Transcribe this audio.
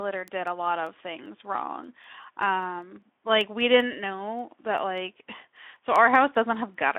realtor did a lot of things wrong. Um like we didn't know that like so our house doesn't have